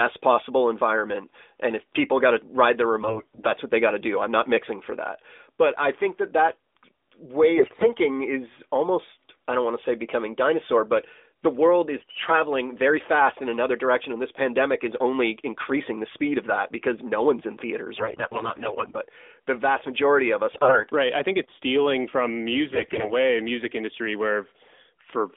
best possible environment. And if people got to ride the remote, that's what they got to do. I'm not mixing for that. But I think that that way of thinking is almost, I don't want to say becoming dinosaur, but the world is traveling very fast in another direction. And this pandemic is only increasing the speed of that because no one's in theaters right now. Well, not no one, but the vast majority of us aren't. Right. I think it's stealing from music in a way, music industry where for